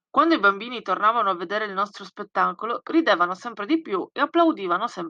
Quando i bambini tornavano a vedere il nostro spettacolo ridevano sempre di più e applaudivano sempre